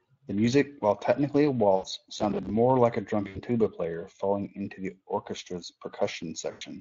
The music, while technically a waltz, sounded more like a drunken tuba player falling into the orchestra's percussion section.